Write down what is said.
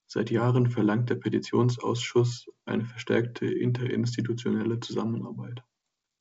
Seit Jahren verlangt der Petitionsausschuss eine verstärkte interinstitutionelle Zusammenarbeit.